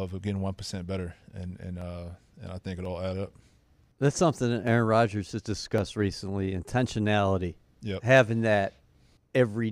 getting one percent better, and and uh, and I think it all add up. That's something that Aaron Rodgers has discussed recently: intentionality, having that every